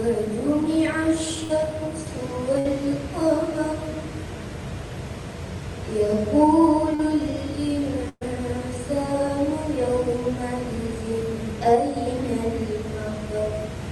وجمع الشمس والقمر يقول الإنسان يومئذ أين المفر